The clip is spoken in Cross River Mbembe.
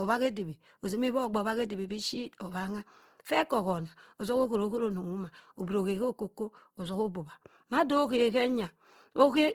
abhahi edibhi osimi ibhorr-gba obhabhi edibhi bishit obhangha phe kohona, osoha ohorohoro nung nvomo obra oyiha mo okokong osoha obubha mada okhe henya oghe